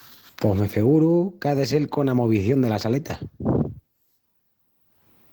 Pos me feguru qu’á de sel cona movición delas aletas.